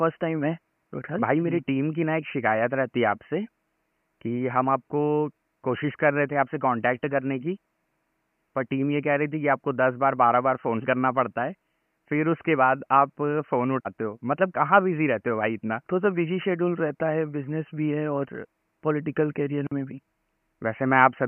first time है भाई मेरी टीम की ना एक शिकायत रहती है आपसे कि हम आपको कोशिश कर रहे थे आपसे कांटेक्ट करने की पर टीम ये कह रही थी कि आपको दस बार बारह बार फ़ोन करना पड़ता है फिर उसके बाद आप फ़ोन उठाते हो मतलब कहाँ बिजी रहते हो भाई इतना थोड़ा सा बिजी शेड्यूल रहता है बिजनेस भी है और पॉलिटिकल करियर में भी वैसे मैं आप